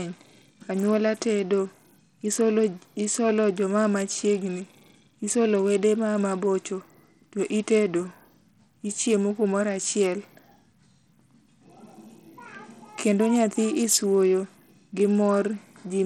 anyuola tedo, isolo joma aa machiegni, isolo wede ma aa mabocho to itedo ,ichiemo kumoro achiel kendo nyathi iswoyo gi mor,